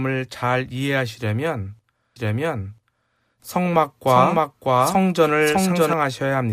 잘 이해하시려면 성막과 성전을 상상하셔야